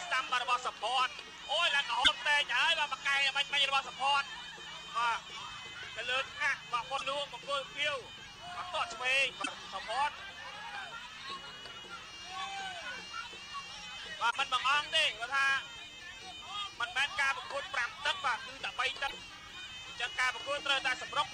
ស្ដាំបាទរបស់ support អូយឡើងកហូតតែកហើយបាទបកកែបាច់បាញ់របស់ support បាទទៅលើងាក់បាទខ្លួនលួងបង្គោលភៀវបាទតតឆ្វេងបាទ support បាទមិនបងអង្គទេគាត់ថាមិនមែនការប្រកួត5ទឹកបាទគឺតែ3ទឹកអញ្ចឹងការប្រកួតត្រូវតែសម្រុក